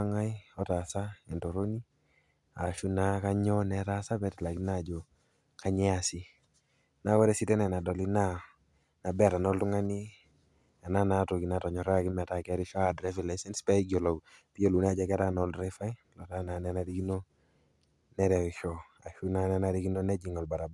kang'ae nataasa entoronok ashu kanyio etaasa neaku ore si ena endoli naa oshi oltungani anaa naa toki natonyoragie peishori driving licence peyiolouni ajo olderefai nerewisi, ninnye enarikino nepik orbaribara